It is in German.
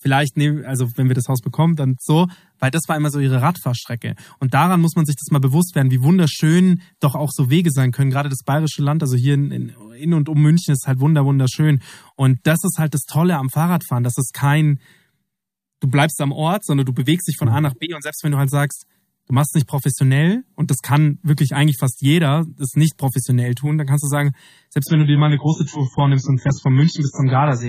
vielleicht, nehm, also wenn wir das Haus bekommen, dann so, weil das war immer so ihre Radfahrstrecke. Und daran muss man sich das mal bewusst werden, wie wunderschön doch auch so Wege sein können. Gerade das bayerische Land, also hier in, in, in und um München, ist halt wunder, wunderschön. Und das ist halt das Tolle am Fahrradfahren, dass es kein, du bleibst am Ort, sondern du bewegst dich von A mhm. nach B. Und selbst wenn du halt sagst, du machst es nicht professionell und das kann wirklich eigentlich fast jeder das nicht professionell tun, dann kannst du sagen, selbst wenn du dir mal eine große Tour vornimmst und fährst von München bis zum Gardasee,